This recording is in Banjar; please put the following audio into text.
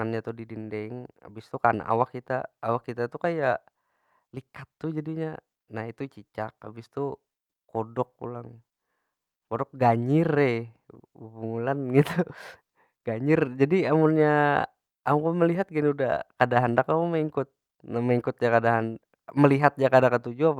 tangannya tu di dinding. Habis tu karena awak kita, awak kita tu likat tu jadinya. Nah itu cicak. Habis tu kodok pulang, kodok ganyir bebungulan kitu. Ganyir, jadi amunnya aku melihat gin udah kada handak aku meingkut. nang meingkut ja kada melihat ja kada ketuju